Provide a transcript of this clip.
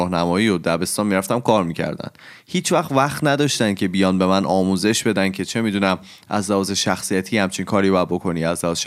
راهنمایی و دبستان میرفتم کار میکردن هیچ وقت وقت نداشتن که بیان به من آموزش بدن که چه میدونم از لحاظ شخصیتی همچین کاری باید بکنی از لحاظ